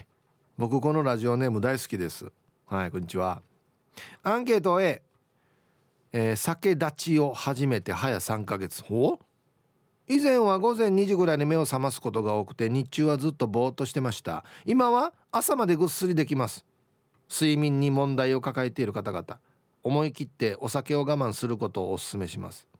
い僕このラジオネーム大好きですはいこんにちはアンケート A えー、酒立ちを始めて早3ヶ月ほう以前は午前2時ぐらいに目を覚ますことが多くて日中はずっとぼーっとしてました今は朝までぐっすりできます睡眠に問題を抱えている方々思い切ってお酒を我慢することをお勧めします